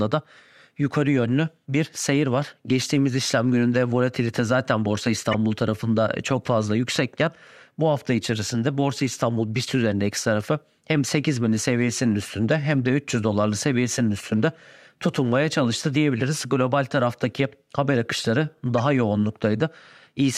da yukarı yönlü bir seyir var. Geçtiğimiz işlem gününde volatilite zaten Borsa İstanbul tarafında çok fazla yüksekken bu hafta içerisinde Borsa İstanbul BIST üzerindeki tarafı hem 8000'in seviyesinin üstünde hem de 300 dolarlı seviyesinin üstünde tutunmaya çalıştı diyebiliriz. Global taraftaki haber akışları daha yoğunluktaydı.